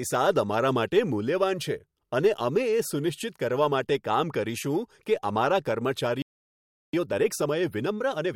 પ્રતિસાદ અમારા માટે મૂલ્યવાન છે અને અમે એ સુનિશ્ચિત કરવા માટે કામ કરીશું કે અમારા કર્મચારીઓ દરેક સમયે વિનમ્ર અને